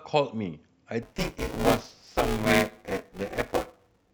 called me I think it was somewhere at the airport